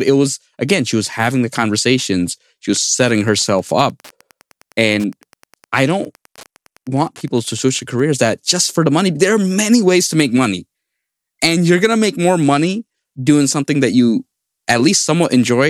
it was, again, she was having the conversations, she was setting herself up. And I don't want people to switch careers that just for the money, there are many ways to make money. And you're going to make more money doing something that you at least somewhat enjoy